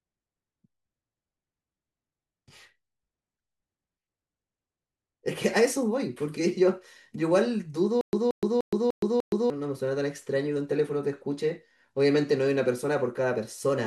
Es que a eso voy, porque yo, yo igual dudo, no me suena tan extraño que un teléfono te escuche. Obviamente no hay una persona por cada persona,